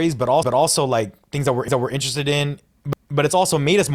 but also like things that we're interested in. But it's also made us more